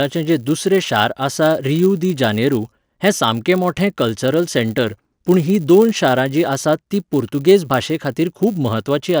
जे दुसरें शार आसा रियू दी जानेरु, हें सामकें मोठें कल्चरल सँटर, पूण ही दोन शारां जीं आसात तीं पुर्तुगेज भाशे खातीर खूब महत्वाचीं